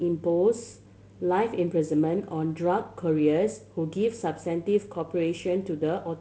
impose life imprisonment on drug couriers who give substantive cooperation to the